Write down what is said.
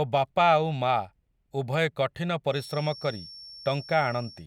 ବାପା ଆଉ ମାଆ, ଉଭୟେ କଠିନ ପରିଶ୍ରମ କରି, ଟଙ୍କା ଆଣନ୍ତି ।